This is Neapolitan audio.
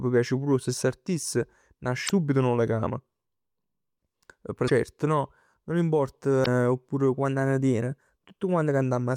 piace pur 'o stesso artista, nasce subito nu legam. Per concert no? Non importa oppure quant'anni tien, tutt quant cantamm